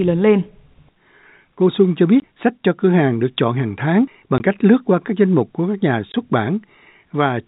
lớn lên. Cô Xuân cho biết sách cho cửa hàng được chọn hàng tháng bằng cách lướt qua các danh mục của các nhà xuất bản và